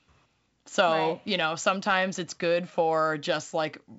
So, right. you know, sometimes it's good for just like